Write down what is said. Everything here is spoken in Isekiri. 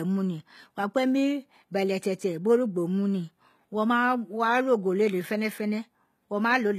mu ni wa kpe mi bẹlẹtẹtẹ biri oru gbo mu ni, wo ma wo wa lo ogolo we dede fẹnẹfẹnẹ, wo ma lo